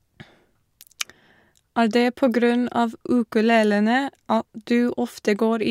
- Er det på grunn av ukulelene at du ofte går i